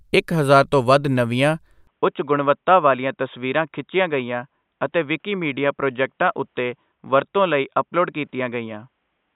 ਇੱਕ ਹਜ਼ਾਰ ਤੋਂ ਵੱਧ ਨਵੀਆਂ, ਉੱਚ ਗੁਣਵੱਤਾ ਵਾਲੀਆਂ ਤਸਵੀਰਾਂ ਖਿੱਚੀਆਂ ਗਈਆਂ ਅਤੇ ਵਿਕੀਮੀਡੀਆ ਪ੍ਰੋਜੈਕਟਾਂ ਉੱਤੇ ਵਰਤੋਂ ਲਈ ਅੱਪਲੋਡ ਕੀਤੀਆਂ ਗਈਆਂ।